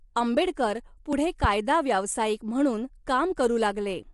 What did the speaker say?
आंबेडकर पुढे कायदा व्यावसायिक म्हणून काम करू लागले.